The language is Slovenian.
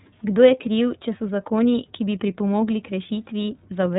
Kdo je kriv, če so zakoni, ki bi pripomogli k rešitvi,